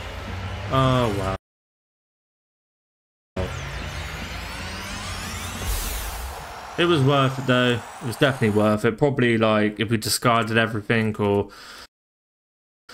Oh, well. It was worth it, though. It was definitely worth it. Probably, like, if we discarded everything or